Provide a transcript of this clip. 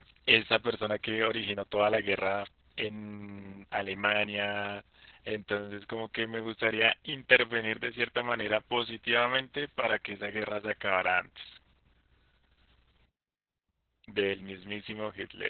esta persona que originó toda la guerra en Alemania. Entonces, como que me gustaría intervenir de cierta manera positivamente para que esa guerra se acabara antes del mismísimo Hitler.